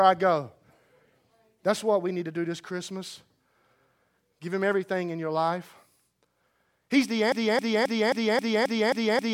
I go. That's what we need to do this Christmas. Give him everything in your life. He's the